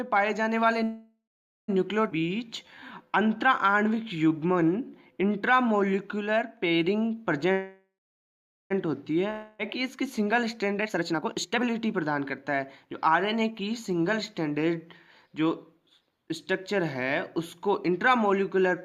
पाए जाने वाले न्यूक्लियोटाइड बीच अंतरा आणविक युग्मन इंट्रामोलिकुलर पेयरिंग प्रेजेंट होती है है कि इसकी सिंगल स्टैंडर्ड संरचना को स्टेबिलिटी प्रदान करता है जो आरएनए की सिंगल स्टैंडर्ड जो स्ट्रक्चर है उसको इंट्रामोलिकुलर